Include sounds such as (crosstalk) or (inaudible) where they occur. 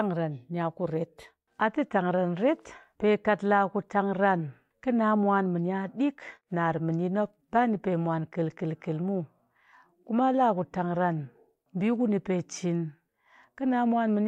tangran nya ku ret. (hesitation) a tɨ tangran ret pe kat laa ku tangran kɨ na mwan mɨnya ɗik nar mɨnin mop bani pe mwan kɨel kɨel kɨel muw kuma laa ku tangran ɓii kuni pe cin kɨna mwan mɨni